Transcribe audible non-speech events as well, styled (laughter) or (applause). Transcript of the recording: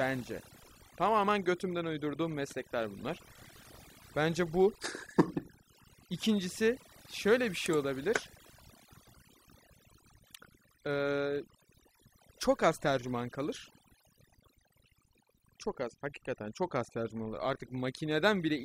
Bence. Tamamen götümden uydurduğum meslekler bunlar. Bence bu. (laughs) İkincisi şöyle bir şey olabilir. Ee, çok az tercüman kalır. Çok az. Hakikaten çok az tercüman olur. Artık makineden bile